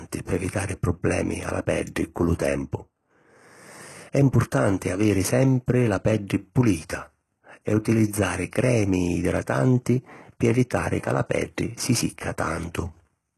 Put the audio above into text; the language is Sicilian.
p'evitari problemi a la peddi cu lu tempu. È mpurtanti aviri sempri la peddi pulita e utilizzari cremi idratanti pi evitari ca la peddi si sicca tantu.